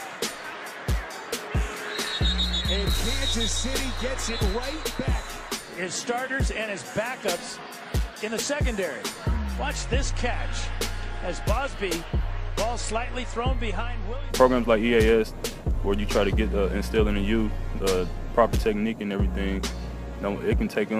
And Kansas City gets it right back. His starters and his backups in the secondary. Watch this catch as Bausby, ball slightly thrown behind Williams. Programs like EAS, where you try to get uh, instill in the youth the uh, proper technique and everything, you know, it can take